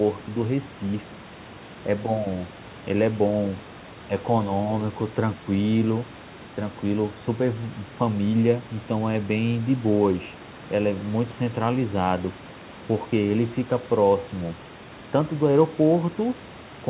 do Recife. É bom, ele é bom, econômico, tranquilo, tranquilo, super família, então é bem de boas. Ele é muito centralizado, porque ele fica próximo tanto do aeroporto